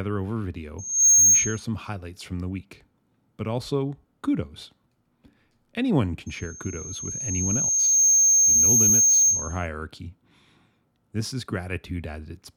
over video and we share some highlights from the week, but also kudos. Anyone can share kudos with anyone else, there's no limits or hierarchy. This is gratitude at its